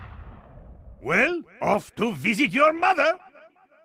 Well, off to visit your mother.